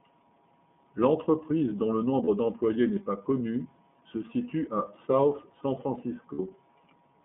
L'entreprise dont le nombre d'employés n'est pas connu se situe à South San Francisco.